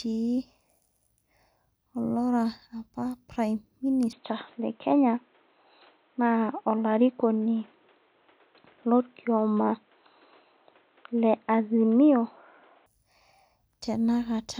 netii olara opa prime minister opa le Kenya naa olarikoni lolkioma le Azimio, tenakata.